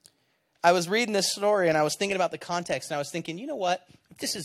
I was reading this story and I was thinking about the context and I was thinking, you know what? this is